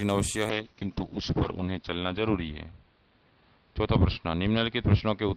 अवश्य है किंतु उस पर उन्हें चलना जरूरी है चौथा प्रश्न निम्नलिखित प्रश्नों के